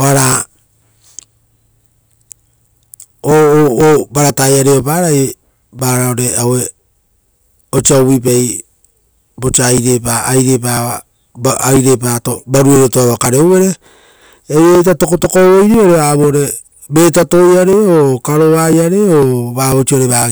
varataoia reoparai vosa aire pato, varuereto ava kareuvere, o varataia reoparai, oisio, vosa airepatoava varuereto kareuvere, eraita tokotoko-ovoi rivere vavore karova iare o-vetatouiare o vavoisiore